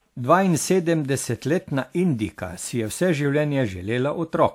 Dvainsedemdesetletna Indijka si je vse življenje želela otroka.